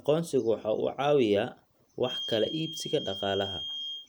Aqoonsigu waxa uu caawiyaa wax kala iibsiga dhaqaalaha.